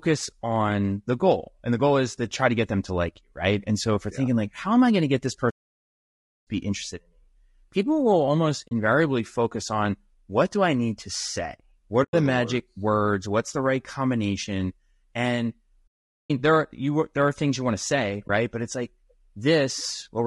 focus on the goal and the goal is to try to get them to like you right and so if we're yeah. thinking like how am i going to get this person be interested in me people will almost invariably focus on what do i need to say what the magic words what's the right combination and mean there are you there are things you want to say right but it's like this what we're